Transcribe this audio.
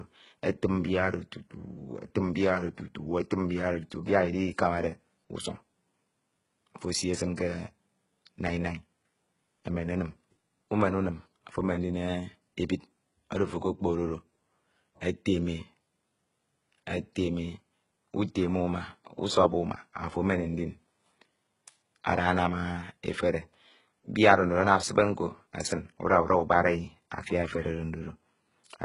etin bia Oro tutu etim bia Oro tutu etim bia Oro tutu, bia Oro idikaba de usuñ afo esi esin ke nainai emen enim umen unim afo emen ndin ebid Oro afo okopokde do emen etem utem e uma usọbọ e uma afo emen ndi emen ndi emen ada Anam efere bia Oro ndodo anam esibe nko eke afo unade unam afia efere Oro ndodo